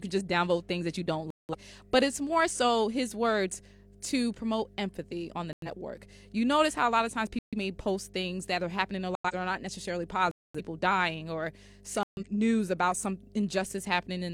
can just downvote things that you don't but it's more so his words to promote empathy on the network. You notice how a lot of times people may post things that are happening in their that are not necessarily positive, people dying or some news about some injustice happening in